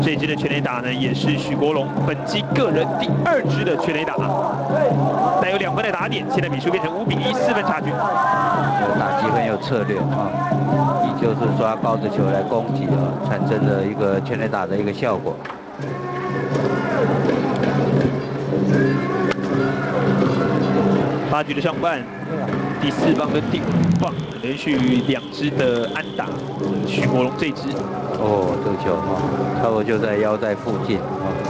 这一击的全垒打呢，也是许国龙本季个人第二支的全垒打，带有两分的打点。现在比数变成五比一，四分差距。打击很有策略啊，依旧是抓包子球来攻击啊，产生的一个全垒打的一个效果。八局的上半，第四棒跟第五棒连续两支的安打，徐国荣这支，哦，这个球啊，差不多就在腰带附近啊，